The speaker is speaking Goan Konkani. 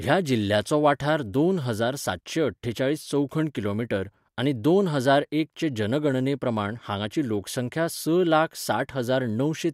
ह्या जिल्ह्याचो वाठार दोन हजार सातशे अठ्ठेचाळीस चौखण किलोमिटर आनी दोन हजार एक चे जनगणने प्रमाण हांगाची लोकसंख्या स लाख साठ हजार णवशे